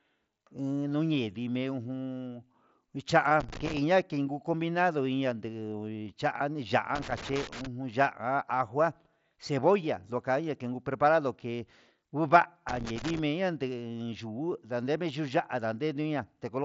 iin nduñi ndimen jun vicha keña'a kengu comida nandiuña ndee ña'a micha'a, kache nuya'a ajo kua cebolla ndukaya preparado ke nduva'a ndimeya kee yuku ndandeme nduya'a ndandeme nuña